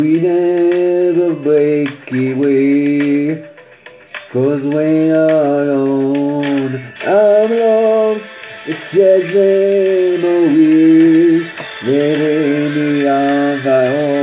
will never break away Cause when I Just memories living beyond my own